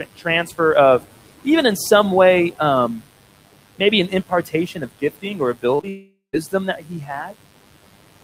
transfer of, even in some way, um, maybe an impartation of gifting or ability, wisdom that he had.